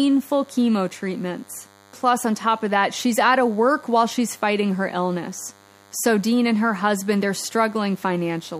painful chemo treatments. Plus, on top of that, she's out of work while she's fighting her illness. So, Deane and her husband, they're struggling financially.